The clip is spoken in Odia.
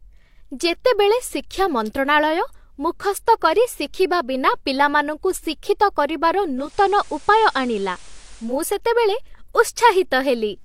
ଯେତେବେଳେ ଶିକ୍ଷା ମନ୍ତ୍ରଣାଳୟ ମୁଖସ୍ଥ କରି ଶିଖିବା ବିନା ପିଲାମାନଙ୍କୁ ଶିକ୍ଷିତ କରିବାର ନୂତନ ଉପାୟ ଆଣିଲା, ମୁଁ ସେତେବେଳେ ଉତ୍ସାହିତ ହେଲି।